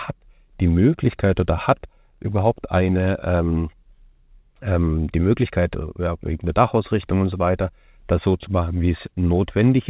hat die Möglichkeit oder hat überhaupt eine ähm, ähm, die Möglichkeit ja, wegen der Dachausrichtung und so weiter, das so zu machen, wie es notwendig